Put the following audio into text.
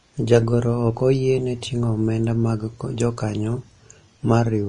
jagoro ok oyiene ting'o omenda mag jokanyo mar